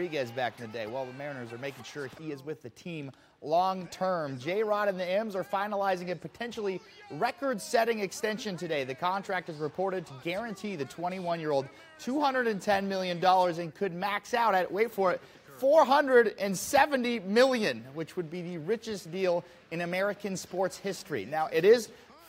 back in the day. Well, the Mariners are making sure he is with the team long term. J Rod and the M's are finalizing a potentially record setting extension today. The contract is reported to guarantee the 21 year old $210 million and could max out at, wait for it, 470 million, which would be the richest deal in American sports history. Now, it is